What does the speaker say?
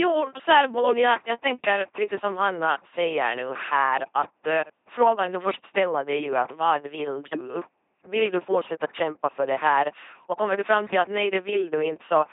Jo, särbon, jag, jag tänker lite som Hanna säger nu här att eh, frågan du måste ställa dig är ju att vad vill du? Vill du fortsätta kämpa för det här? Och kommer du fram till att nej, det vill du inte så